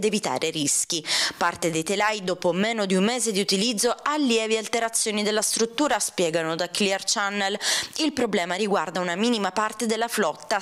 evitare rischi. Parte dei telai dopo meno di un mese di utilizzo ha lievi alterazioni della struttura, spiegano da Clear Channel. Il problema riguarda una minima parte della flotta,